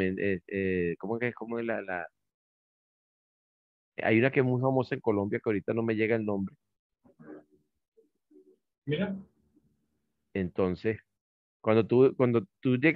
también, eh, eh ¿cómo que es como la, la, hay una que es muy famosa en Colombia que ahorita no me llega el nombre. Mira. Entonces, cuando tú, cuando tú